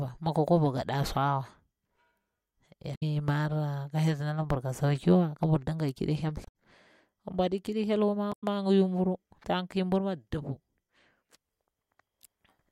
mi kwaba wa nga ɗa swawa yini ni mara ka hyel nda burur ka sauki wa, ka bur ƙiɗi hyeltha bwaɗi kiɗi hyelthaku mawa, ma ta lai buru, taƙi buru ɗipu